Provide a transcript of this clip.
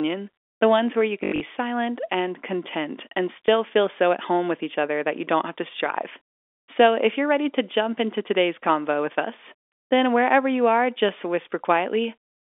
opinion the ones where you can be silent and content and still feel so at home with each other that you don't have to strive. So, if you're ready to jump into today's convo with us, then wherever you are, just whisper quietly,